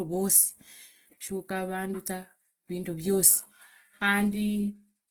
nuluvusi shukavandu vuzwa vindu viosi khandi